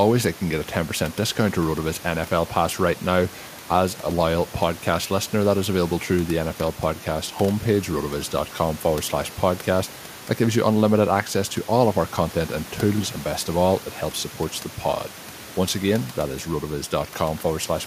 always, they can get a 10% discount to RotoViz NFL Pass right now as a loyal podcast listener. That is available through the NFL Podcast homepage, rotoviz.com forward slash podcast. That gives you unlimited access to all of our content and tools, and best of all, it helps supports the pod. Once again, that is rotoviz.com forward slash